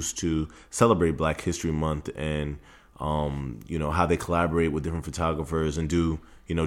to celebrate Black History Month and um, you know how they collaborate with different photographers and do you know